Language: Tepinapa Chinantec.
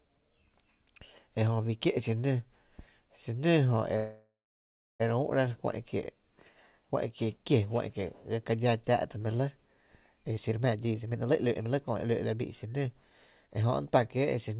jy ejö fí kié’ xinǿǿ, xinǿǿ jö re ü’ra fá’n kié’, fá’n kie’ kie, fá’n kié’ ka dxá tⱥⱥ’ ta jmí’ lɇ e xiro jmⱥⱥ dxíí xiro jmí’ ‘néé’ lɇ ‘loo’ ta jmí’ lɇ köö e ‘ló´’, ejö ta kiéé’ köö xinǿǿ